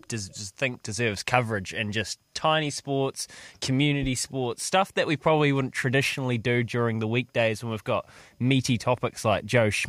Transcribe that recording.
des- think deserves coverage and just tiny sports, community sports, stuff that we probably wouldn't traditionally do during the weekdays when we've got meaty topics like Joe Schmidt